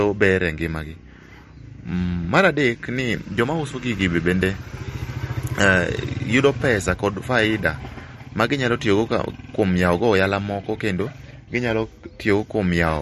ber e ngimagi. Mar adek ni joma uso gigi bende ,eeh, yudo pesa kod faida maginyalo tiyogo kuom yao go ohala moko kendo ginyalo tiyo go kuom yao,